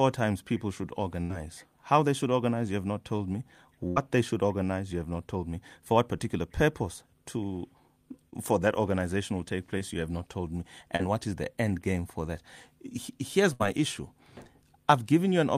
times people should organize. How they should organize, you have not told me. What they should organize, you have not told me. For what particular purpose to for that organization will take place, you have not told me. And what is the end game for that? H- here's my issue. I've given you an